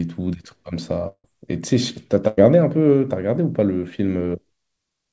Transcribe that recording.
et tout, des trucs comme ça. Et tu sais, je- t'as t'as regardé un peu, euh, t'as regardé ou pas le film? euh